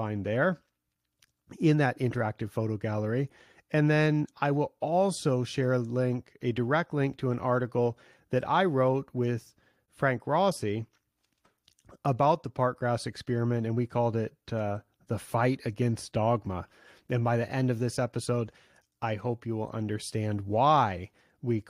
find there in that interactive photo gallery. And then I will also share a link, a direct link to an article that I wrote with Frank Rossi about the Parkgrass experiment, and we called it uh, the fight against dogma. And by the end of this episode, I hope you will understand why we